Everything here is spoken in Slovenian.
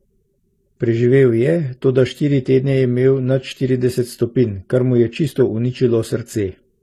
Preživel je, toda štiri tedne je imel nad štirideset stopinj, kar mu je čisto uničilo srce.